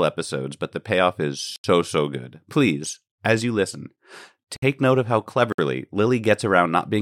episodes, but the payoff is so, so good. Please, as you listen, Take note of how cleverly Lily gets around not being